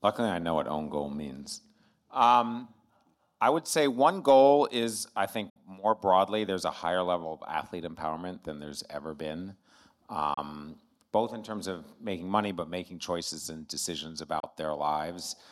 Luckily, I know what own goal means. Um, I would say one goal is, I think, more broadly, there's a higher level of athlete empowerment than there's ever been. Um, both in terms of making money, but making choices and decisions about their lives.